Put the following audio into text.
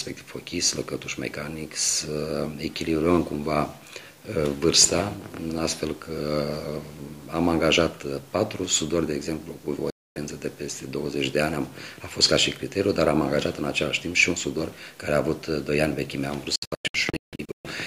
respectiv ochis, lăcătuș mecanic, să echilibrăm cumva ă, vârsta, astfel că am angajat uh, patru, Sudor, de exemplu, cu o experiență de peste 20 de ani, am, a fost ca și criteriu, dar am angajat în același timp și un Sudor care a avut 2 uh, ani vechime. Am vrut să facem și un echilibru